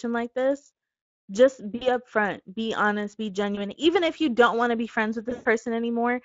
like this. Just be upfront, be honest, be genuine. Even if you don't want to be friends with this person anymore,